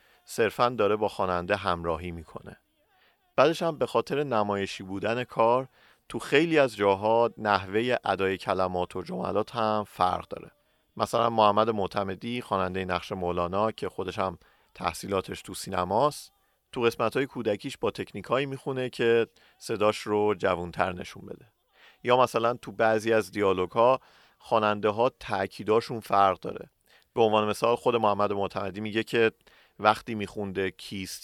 صرفا داره با خواننده همراهی میکنه بعدش هم به خاطر نمایشی بودن کار تو خیلی از جاها نحوه ادای کلمات و جملات هم فرق داره مثلا محمد معتمدی خواننده نقش مولانا که خودش هم تحصیلاتش تو سینماست تو قسمت های کودکیش با تکنیکایی میخونه که صداش رو جوانتر نشون بده یا مثلا تو بعضی از دیالوگ ها خواننده ها تاکیداشون فرق داره به عنوان مثال خود محمد معتمدی میگه که وقتی میخونده کیستی